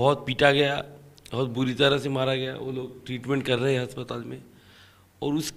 बहुत पीटा गया बहुत बुरी तरह से मारा गया वो लोग ट्रीटमेंट कर रहे हैं अस्पताल में और उसके